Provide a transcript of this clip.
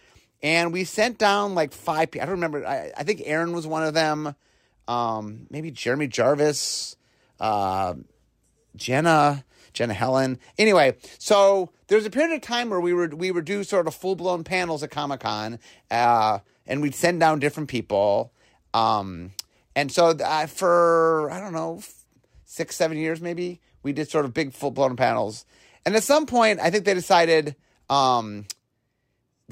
and we sent down like five. I don't remember. I, I think Aaron was one of them. Um, maybe Jeremy Jarvis, uh, Jenna, Jenna Helland. Anyway, so there's a period of time where we were we would do sort of full blown panels at Comic Con, uh, and we'd send down different people. Um, and so uh, for I don't know six, seven years maybe, we did sort of big full blown panels. And at some point, I think they decided um,